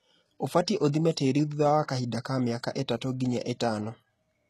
ũbatie ũthime tĩri thutha wa kahida ka mĩaka ĩtatũ nginya ĩtano.